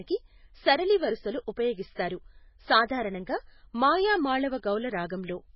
సరళి వరసలు ఉపయోగిస్తారు, సాధారణంగా మాయామాళవగౌళ రాగంలో.